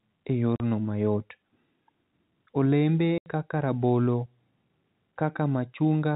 e yor no mayot. Olembe kaka rabolo, kaka machunga,